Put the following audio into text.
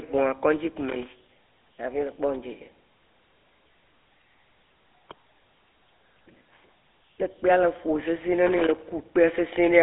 yea, kɔ̃dzi kpo mé yi xaĎ kpɔ ŋ'dzédzé. Né kpéa lé ƒowo séséɖé yé élé ku kpĩ séséɖéa,